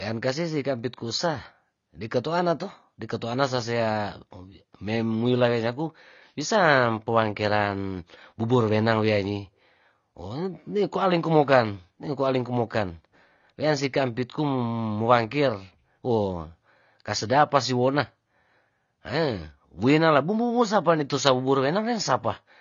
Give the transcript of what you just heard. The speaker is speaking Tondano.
Wean kase si kampit kusa diketoana toh diketoana sasea owi memwila nenyaku wisam pewangkelan bubur wenang wiaini onde koaleng kumokan koaleng kumokan weansi kampit kum mowangkir wo kasedapasi wona haa wenala bumbu tusapane tusa bubur wenang wen sapa